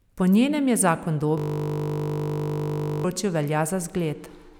Po njenem je zakon dober, področju velja za zgled.